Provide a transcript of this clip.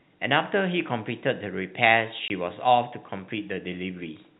and after he completed the repairs she was off to complete the delivery